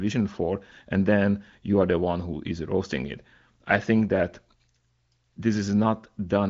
vision for, and then you are the one who is roasting it. I think that this is not done